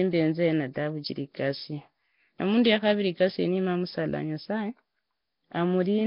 zaa asinjire niiwe mmh asinjia ni iwe kabisa mpaka mwana yo